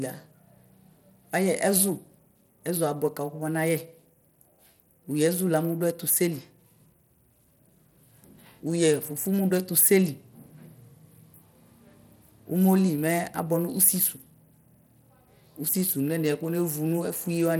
lila wayɛ ɛzʋ, ɛzʋ abʋɛ kawo kubaŋayɛ wuyɛ ɛzʋla mɛwʋdʋ ɛtuseli wʋyɛ fufu mɛ wʋdʋ ɛtuseli Omɔli mɛ abʋɛ nʋ ʋsisʋ nʋ ɛdiɛ worevʋ nʋ ɛfʋyi wani